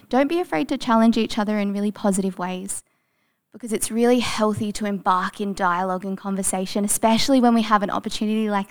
don't be afraid to challenge each other in really positive ways because it's really healthy to embark in dialogue and conversation, especially when we have an opportunity like